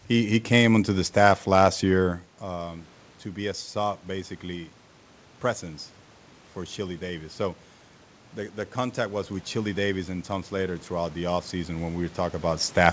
he he came onto the staff last year um, to be a sub, basically presence for Chili Davis. So the the contact was with Chili Davis and Tom Slater throughout the off season when we were talking about staff